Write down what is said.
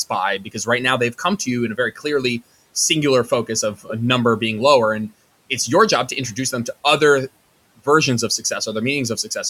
by, because right now they've come to you in a very clearly singular focus of a number being lower. And it's your job to introduce them to other versions of success, other meanings of success,